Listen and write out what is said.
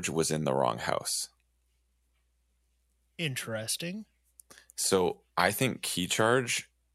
was in the wrong house. Interesting. So I think key charge